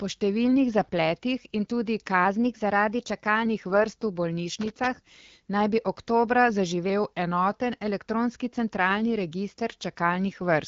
Po številnih zapletih in tudi kaznih zaradi čakalnih vrst v bolnišnicah, naj bi oktobra zaživel enoten elektronski centralni register čakalnih